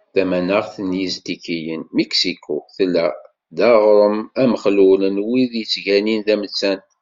Tamaneɣt n Yiztikiyen, Miksiku, tella d aɣrem amexlul n wid yettganin tamettant.